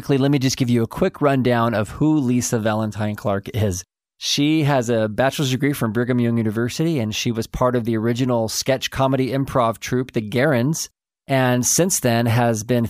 quickly, let me just give you a quick rundown of who Lisa Valentine Clark is. She has a bachelor's degree from Brigham Young University, and she was part of the original sketch comedy improv troupe, the Garrens. and since then has been